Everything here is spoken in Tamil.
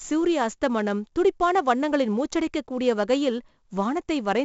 சூரிய அஸ்தமனம், துடிப்பான வண்ணங்களின் மூச்சடைக்கக்கூடிய வகையில் வானத்தை